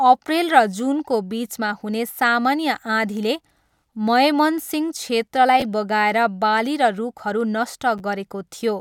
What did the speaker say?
अप्रेल र जुनको बिचमा हुने सामान्य आँधीले मयमनसिंह क्षेत्रलाई बगाएर बाली र रुखहरू नष्ट गरेको थियो।